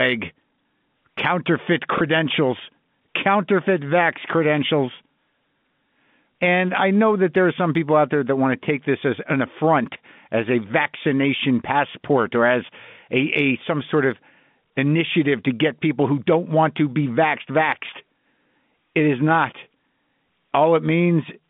counterfeit credentials, counterfeit vax credentials. And I know that there are some people out there that want to take this as an affront, as a vaccination passport, or as a, a some sort of initiative to get people who don't want to be vaxed vaxed. It is not. All it means